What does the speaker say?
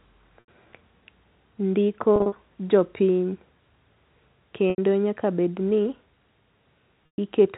ndiko jopiny kendo nyaka bed ni iketogi